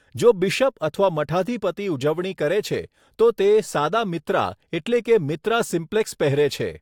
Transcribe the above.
જો બિશપ અથવા મઠાધિપતિ ઉજવણી કરે છે, તો તે સાદા મિત્રા એટલે કે મિત્રા સિમ્પ્લેક્સ પહેરે છે.